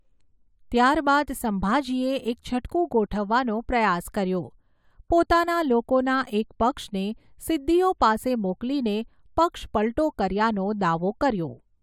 ત્યારબાદ સંભાજીએ એક છટકું ગોઠવવાનો પ્રયાસ કર્યો, પોતાના લોકોના એક પક્ષને સિદ્દીઓ પાસે મોકલીને પક્ષપલટો કર્યાનો દાવો કર્યો.